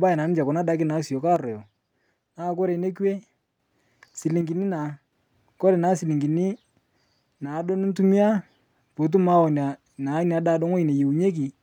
naa ninche kuna daki nasioki aaroyo, naa kore nekwe, silinkini naa, kore naa silinkini naaduo nitumiyaa piitum awa nia naa nia daa ng'oji neyeunyeki